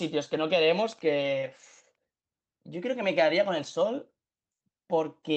sitios que no queremos que... Yo creo que me quedaría con el sol